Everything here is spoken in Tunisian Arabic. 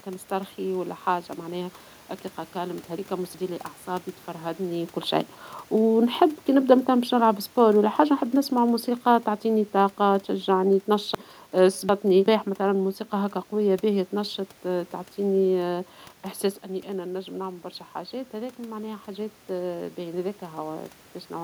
هكا نسترخي ولا حاجة معناها ، هكاكا الموسيقى الهادئة تهديلي أعصابي وتفرهدني وكل شيء ، ونحب كي نبدى نلعب رياضة ولا حاجة ، نحب نسمع موسيقى تعطيني طاقة ، تشجعني ، تنشطني ، الصباح مثلا موسيقى هكا قوية باهية تنشطني تعطيني احساس أني أنا نجم نعمل برشا حاجات باهية ، هذاك هو باش نعمل